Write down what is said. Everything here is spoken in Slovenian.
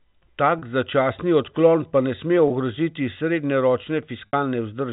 Tak začasni odklon pa ne sme ogroziti srednjeročne fiskalne